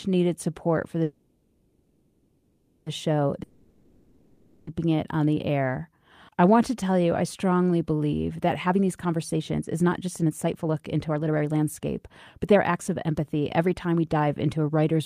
much-needed support for the show that keeping it on the air. I want to tell you, I strongly believe that having these conversations is not just an insightful look into our literary landscape, but they are acts of empathy every time we dive into a writer's